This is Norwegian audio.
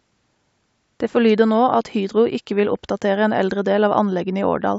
Det forlyder nå at Hydro ikke vil oppdatere en eldre del av anleggene i Årdal.